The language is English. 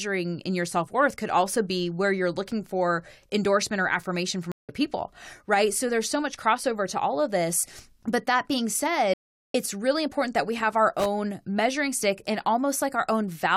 measuring in your self worth could also be where you're looking for endorsement or affirmation from people, right? So there's so much crossover to all of this but that being said, it's really important that we have our own measuring stick and almost like our own